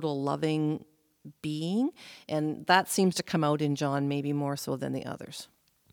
total loving being. And that seems to come out in John maybe more so than the others.